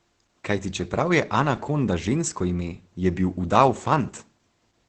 Kajti čeprav je Ana Konda žensko ime, je bil udav fant!